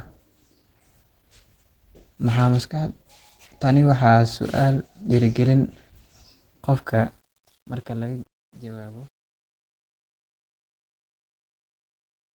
Waxaa kale oo muuqata in deegaanka uu yahay mid nadaafad ahaan sareeya, taas oo muhiim u ah caafimaadka ilmaha jilicsan. Sawirkani wuxuu xasuusinayaa muhiimadda ay leedahay daryeelka caafimaad ee ilmaha, wuxuuna sidoo kale abuuri karaa dareen murugo, naxariis, ama rajo. Qofka arkaaya sawirka laga yaabo inuu ka fikiro